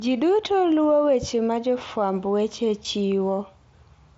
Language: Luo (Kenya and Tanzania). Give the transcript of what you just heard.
Ji duto luwo weche ma jofwamb weche chiwo.